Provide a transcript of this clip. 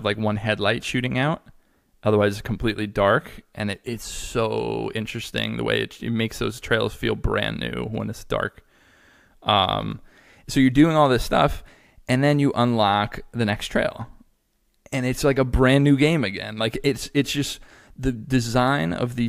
like one headlight shooting out. Otherwise, it's completely dark, and it, it's so interesting the way it, it makes those trails feel brand new when it's dark. Um, so you're doing all this stuff, and then you unlock the next trail. And it's like a brand new game again. Like it's it's just the design of these